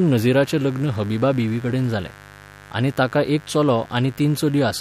नझीराचें लग्न हबीबा बीवीकडेन जालें, आनी तांकां एक चलो आनी तीन चलयो आसात.